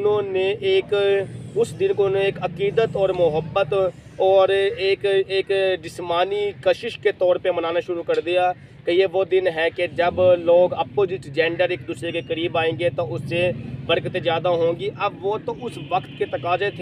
उन्होंने एक उस दिन को उन्होंने एक अकीदत और मोहब्बत और एक एक जिसमानी कशिश के तौर पे मनाना शुरू कर दिया कि ये वो दिन है कि जब लोग अपोजिट जेंडर एक दूसरे के करीब आएंगे तो उससे बरकतें ज़्यादा होंगी अब वो तो उस वक्त के तकाजे